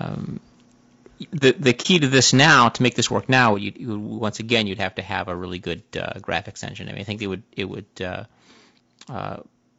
um, the the key to this now to make this work now, you, you, once again you'd have to have a really good uh, graphics engine. I mean, I think it would it would uh, uh,